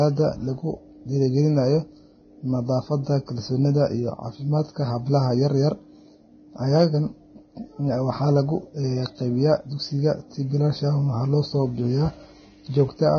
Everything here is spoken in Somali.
lagu dhiirrigelinayo nadaafadda, kalsoonida, iyo caafimaadka hablaha yar yar. Caagagga waxaa lagu qaybiyaa dugsiyada, si bilaash ah, waxaana loo bixiyaa si joogto